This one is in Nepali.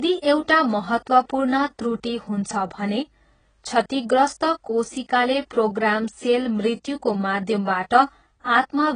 एउटा महत्त्वपूर्ण त्रुटि हुन्छ भने, क्षतिग्रस्त कोशिकाले प्रोग्राम सेल मृत्युको माध्यमबाट